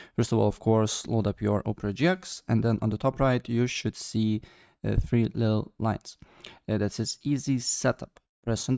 First of all, of course, load up your Opera GX and then on the top right you should see uh, three little lines. Uh, that says easy setup. Press on